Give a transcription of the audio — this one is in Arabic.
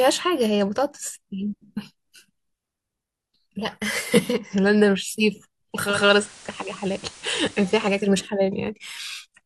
فيهاش حاجه هي بطاطس لا هولندا مش صيف خالص كحاجة حلال في حاجات كتير مش حلال يعني